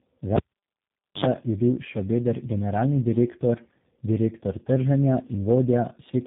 je bil Šabeder generalni direktor, direktor trženja in vodja